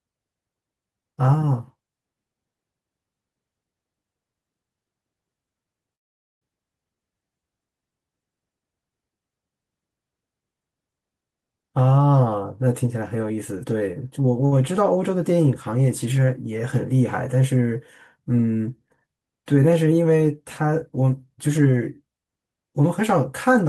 啊。啊，那听起来很有意思。对，就我我知道欧洲的电影行业其实也很厉害，但是，嗯，对，但是因为它，我就是我们很少看